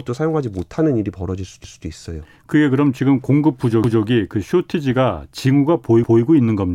사용하지 못하는 일이 벌어질 수도 있어요. 그게 그럼 지금 공급 부족이 그 쇼티지가 징후가 보이고 있는